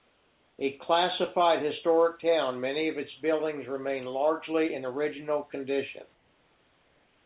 A classified historic town, many of its buildings remain largely in original condition.